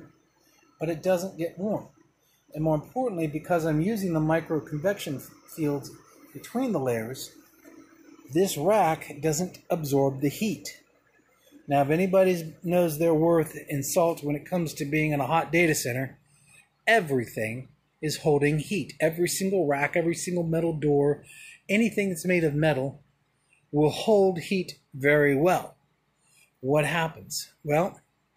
but it doesn't get warm. And more importantly, because I'm using the microconvection fields between the layers, this rack doesn't absorb the heat. Now, if anybody knows their worth in salt when it comes to being in a hot data center, everything is holding heat. Every single rack, every single metal door, anything that's made of metal will hold heat very well. What happens? Well,